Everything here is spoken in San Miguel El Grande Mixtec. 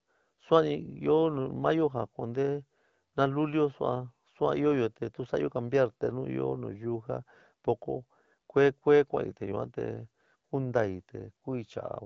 suanni ɨó in mayo ja contee na luúlio sua suan ɨóyo te tu sa'ayo cambiar te nu ɨó nayuú ja poco kue kue kuan'í te yuan te kuntaí te kui chaá